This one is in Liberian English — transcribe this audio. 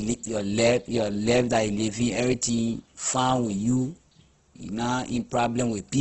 li- your life your life la you living everything fine with you you na in problem with